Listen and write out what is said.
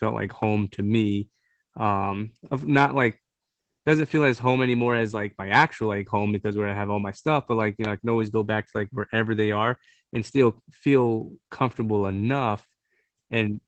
felt like home to me. Um, of not like doesn't feel as home anymore as like my actual like home because where I have all my stuff, but like, you know, I can always go back to like wherever they are and still feel comfortable enough. And